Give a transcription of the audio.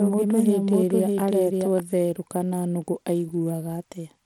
Ndũngĩmenya mũndũ hĩndĩ ïrĩa aretwo therũ kana nũgũ aiguaga atĩa